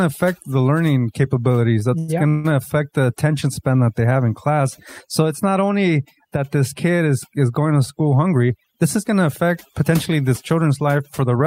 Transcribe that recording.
to affect the learning capabilities. That's going to affect the attention span that they have in class. So it's not only that this kid is is going to school hungry. This is going to affect potentially this children's life for the